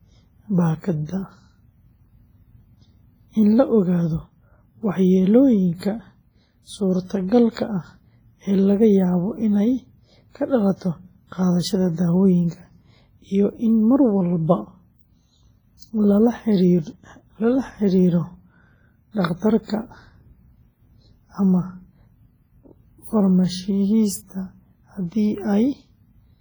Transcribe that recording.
baakadka, in la ogaado waxyeelooyinka suurtagalka ah ee laga yaabo inay ka dhalato qaadashada daawooyinkan, iyo in mar walba la la xiriirto dhakhtarka ama farmashiistaha haddii ay